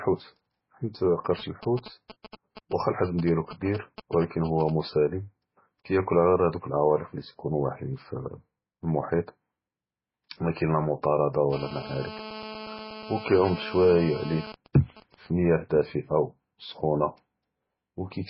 אלחוט, חית קרש אלחוט ואכא אלח’זם דיאלו כביר ו לאכן הוא מסאלם, כיאכל ע’יר האדוק אלאעוואלק אללי תיכון ראיחין פ אלמח’יט, מאכאין לא מטארדה ולא מעארכ, ו כיעום באלשוואיה עליו פמיאח דאפא ו סכ’ונה.